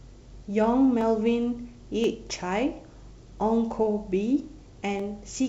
Yong Melvin Yik Chye Ong Koh Bee and C